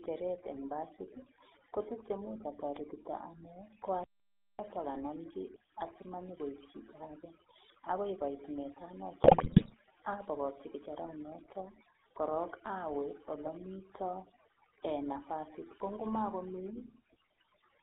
ng'echeret en basit kotuk cheimuch otoretito ko yotok anomchi simonyokoib chito akee akoi koit ng'etaaton nyiin abokokyi ng'echeranoton korok awee olemiito en nafasit, ko ng'omokomii